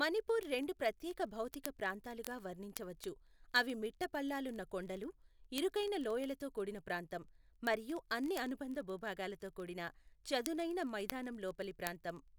మణిపూర్ రెండు ప్రత్యేక భౌతిక ప్రాంతాలుగా వర్ణించవచ్చు, అవి మిట్టపల్లాలున్న కొండలు, ఇరుకైన లోయలతో కూడిన ప్రాంతం, మరియు అన్ని అనుబంధ భూభాగాలతో కూడిన చదునైన మైదానం లోపలి ప్రాంతం.